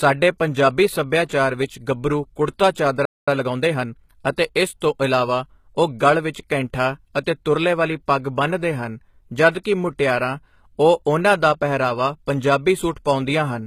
ਸਾਡੇ ਪੰਜਾਬੀ ਸੱਭਿਆਚਾਰ ਵਿੱਚ ਗੱਭਰੂ ਕੁੜਤਾ ਚਾਦਰਾ ਲਗਾਉਂਦੇ ਹਨ ਅਤੇ ਇਸ ਤੋਂ ਇਲਾਵਾ ਉਹ ਗਲ਼ ਵਿੱਚ ਕੈਂਠਾ ਅਤੇ ਤੁਰਲੇ ਵਾਲੀ ਪੱਗ ਬੰਨਦੇ ਹਨ ਜਦ ਕਿ ਮੁਟਿਆਰਾਂ ਉਹ ਉਹਨਾਂ ਦਾ ਪਹਿਰਾਵਾ ਪੰਜਾਬੀ ਸੂਟ ਪਾਉਂਦੀਆਂ ਹਨ।